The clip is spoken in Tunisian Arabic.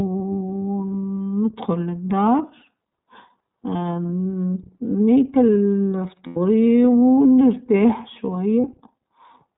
و ندخل الدار ناكل فطوري و نرتاح شويه